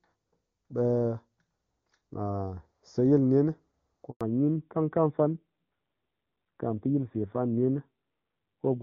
ɓe ngha sayil nen kɨ ngha gyi kam kam fan, kɨ ngha pin yilse fan nen ko